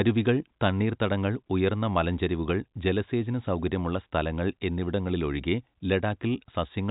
അരുവികൾ, തണ്ണീർത്തടങ്ങൾ, ഉയർന്ന മലഞ്ചരിവുകൾ, ജലസേചന സൗകര്യമുള്ള സ്ഥലങ്ങൾ എന്നിവിടങ്ങളിലൊഴികെ ലഡാക്കിൽ സസ്യങ്ങൾ